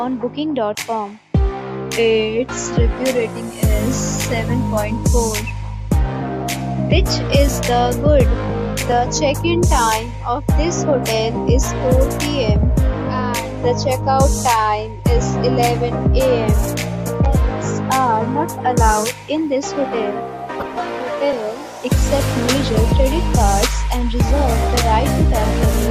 on booking.com. Its review rating is 7.4 which is the good? The check-in time of this hotel is 4 pm and the checkout time is 11 am. Pets are not allowed in this hotel. The hotel accepts major credit cards and reserve the right to temporarily